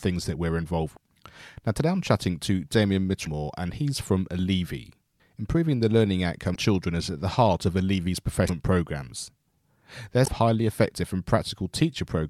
things that we're involved Now, today I'm chatting to Damien Mitchelmore, and he's from Olevi. Improving the learning outcomes children is at the heart of Olevi's professional programs. Their of highly effective and practical teacher